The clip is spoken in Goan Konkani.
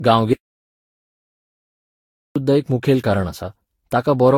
गांवगिऱ्या सुद्दां एक मुखेल कारण आसा, तांकां बरो